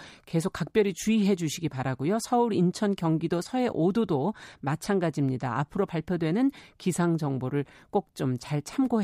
계속 각별히 주의해 주시기 바라고요. 서울, 인천, 경기도, 서해 5도도 마찬가지입니다. 앞으로 발표되는 기상 정보를 꼭 좀 잘 참고해